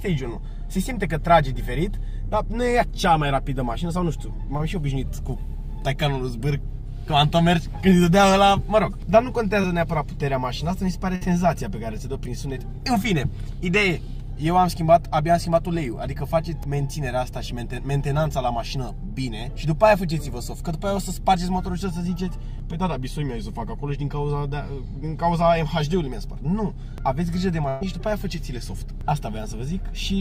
stage-ul Se simte că trage diferit, dar nu e cea mai rapidă mașină sau nu știu. M-am și obișnuit cu taicanul zbârc Quanto mergi când îi dădea la, mă rog. Dar nu contează neapărat puterea mașinii, asta mi se pare senzația pe care ți-o dă prin sunet. În fine, idee eu am schimbat, abia am schimbat uleiul, adică faceți menținerea asta și mentenanța la mașină bine și după aia fugeți vă soft, că după aia o să spargeți motorul și o să ziceți Păi da, da, bisoi mi-ai să fac acolo și din cauza, de, din cauza MHD-ului mi-a spart. Nu, aveți grijă de mașini și după aia faceți-le soft. Asta vreau să vă zic și